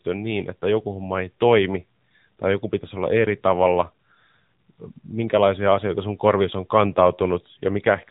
liittyen niin, että joku homma ei toimi tai joku pitäisi olla eri tavalla, minkälaisia asioita sun korvissa on kantautunut ja mikä ehkä